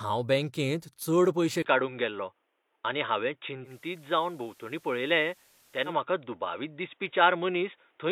हांव बॅंकेत चड पयशे काडूंक गेल्लों आनी हांवें चिंतीत जावन भोंवतणी पळयलें तेन्ना म्हाका दुबावित दिसपी चार मनीस थंय